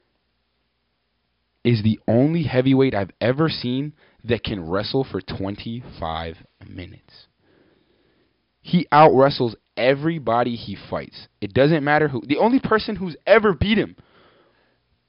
is the only heavyweight I've ever seen that can wrestle for 25 minutes. He out wrestles everybody he fights. It doesn't matter who. The only person who's ever beat him.